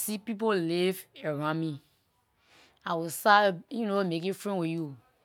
see people live around me. I will start- ehn you know making friend with you,